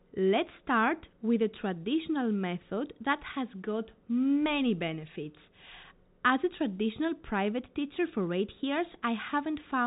Let's start with a traditional method that has got many benefits. As a traditional private teacher for 8 years, I haven't found